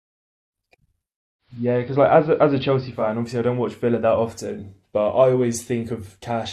Yeah, because like as a, as a Chelsea fan, obviously I don't watch Villa that often, but I always think of Cash